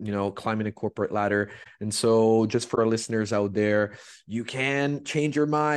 you know, climbing a corporate ladder. And so, just for our listeners out there, you can change your mind.